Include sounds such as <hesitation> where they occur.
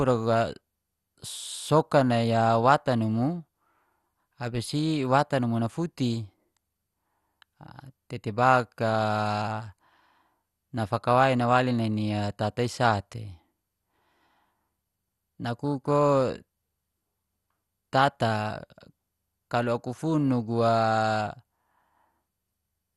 ra ga soka nai a watan numu abis i watan numu nafuti?"Tete ba <hesitation> nafakawai nawali nai ni tata i sate. Nakuk o "tata, kalau aku fun nugu <hesitation>